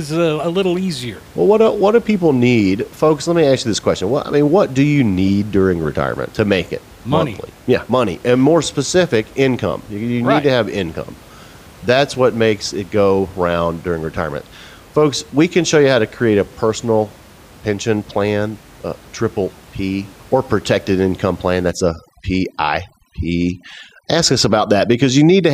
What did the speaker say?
uh, a little easier? Well, what do, what do people need, folks? Let me ask you this question. What I mean, what do you need during retirement to make it money? Monthly? Yeah, money, and more specific, income. You, you right. need to have income. That's what makes it go round during retirement. Folks, we can show you how to create a personal pension plan, a uh, triple P, or protected income plan. That's a P I P. Ask us about that because you need to